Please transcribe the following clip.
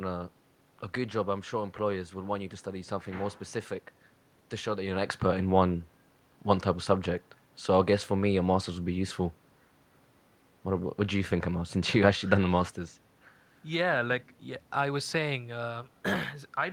wanna a good job, I'm sure employers would want you to study something more specific to show that you're an expert in one one type of subject. So I guess for me, your masters would be useful. What, what do you think, about since you actually done the masters? Yeah, like yeah, I was saying, uh, I